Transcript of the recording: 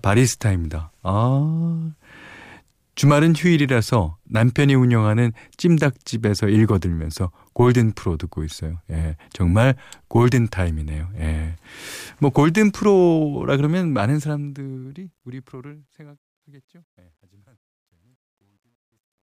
바리스타입니다. 아 주말은 휴일이라서 남편이 운영하는 찜닭집에서 읽어들면서 골든 프로 듣고 있어요. 예. 정말 골든 타임이네요. 예. 뭐 골든 프로라 그러면 많은 사람들이 우리 프로를 생각하겠죠. 예. 하지만 저희는 골든 디스크입니다.